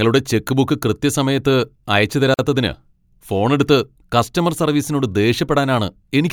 ഞങ്ങളുടെ ചെക്ക്ബുക്ക് കൃത്യസമയത്ത് അയച്ചുതരാത്തതിന് ഫോൺ എടുത്ത് കസ്റ്റമർ സർവീസിനോട് ദേഷ്യപ്പെടാനാണ് എനിക്ക്